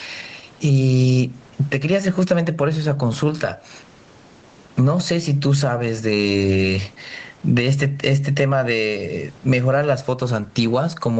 y te quería hacer justamente por eso esa consulta. No sé si tú sabes de, de este, este tema de mejorar las fotos antiguas,